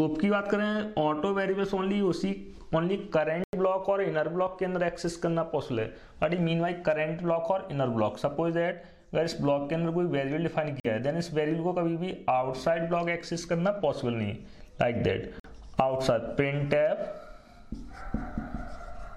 की बात करें ऑटो वेरिएबल्स ओनली उसी ओनली करंट ब्लॉक और इनर ब्लॉक के अंदर एक्सेस करना पॉसिबल है but it mean why current block और इनर ब्लॉक सपोज दैट अगर इस ब्लॉक के अंदर कोई वेरिएबल डिफाइन किया है देन इस वेरिएबल को कभी भी आउटसाइड ब्लॉक एक्सेस करना पॉसिबल नहीं है like that outside print app